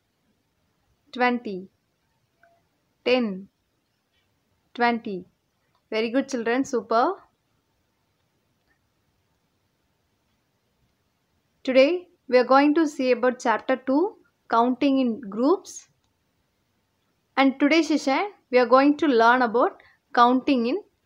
20 10 20 very good children super today we are going to see about chapter 2 counting in groups and today session we are going to learn about counting in